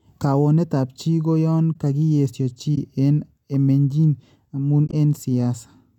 Kawonetaab chi ko yon kakiyeesyo chi ene emenyiin amu n eng siasa